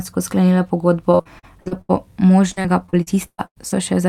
dejansko sklenile pogodbo za pomožnega policista, so še